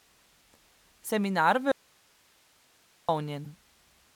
Seminar v zapolnjen.